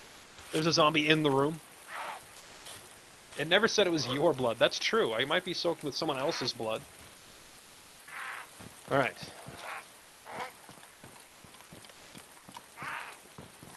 there's a zombie in the room. It never said it was your blood. That's true. I might be soaked with someone else's blood. Alright.